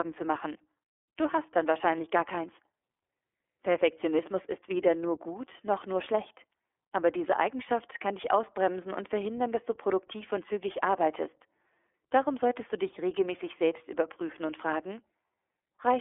zu machen. Du hast dann wahrscheinlich gar keins. Perfektionismus ist weder nur gut noch nur schlecht. Aber diese Eigenschaft kann dich ausbremsen und verhindern, dass du produktiv und zügig arbeitest. Darum solltest du dich regelmäßig selbst überprüfen und fragen, reicht